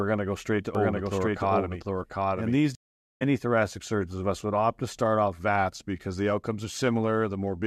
going to go straight to open thoracotomy? And these many thoracic surgeons of us would opt to start off VATS because the outcomes are similar, the morbidity